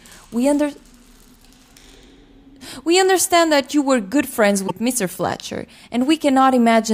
We under we understand that you were good friends with Mr. Fletcher, and we cannot imagine